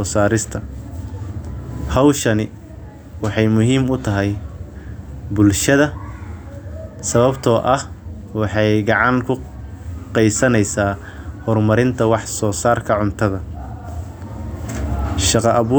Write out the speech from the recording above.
saarista. Hawshani waxay muhiim u tahay bulshada, sababtoo ah waxay gacan ku qaysanaysaa horumarinta wax soo saarka cuntada. Shaqo